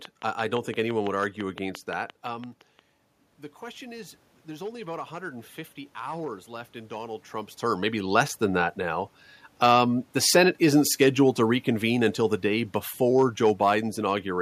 I, I don't think anyone would argue against that. Um, the question is, there's only about 150 hours left in Donald Trump's term, maybe less than that now. Um, the Senate isn't scheduled to reconvene until the day before Joe Biden's inauguration.